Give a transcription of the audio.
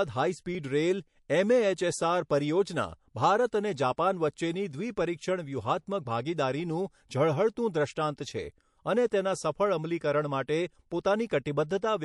high speed rail MAHSR પરિયોજના ભારત અને Japan વચ્ચેની દ્વિપરીક્ષણ વ્યૂહાત્મક ભાગીદારીનું ઝળહળતું દૃષ્ટાંત છે અને તેના સફળ અમલીકરણ માટે પોતાના કટિબદ્ધતા